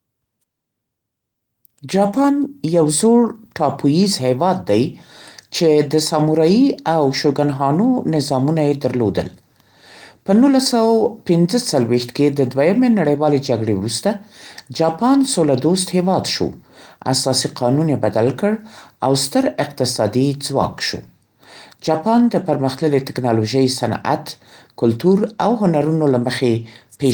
جاپان یو زوړ ټاپوییز هېواد دی، چې د سامورايي او شوګن‌هانو نظامونه یې درلودل. په نولس سوه او پنځه څلوېښت کې د دویمې نړیوالې جګړې وروسته، جاپان سوله‌دوست هېواد شو، اساسي قانون یې بدل کړ، او ستر اقتصادي ځواک شو. جاپان د پرمختللي تکنالوژۍ، صنعت، کلتور او هنرونو له مخې